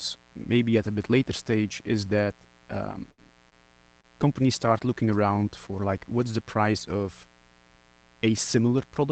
maybe at a bit later stage, is that um, companies start looking around for like what's the price of a similar product